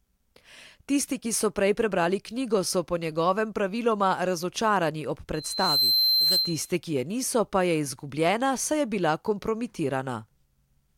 Tisti, ki so prej prebrali knjigo, so po njegovem praviloma razočarani ob predstavi, za tiste, ki je niso, pa je izgubljena, saj je bila kompromitirana.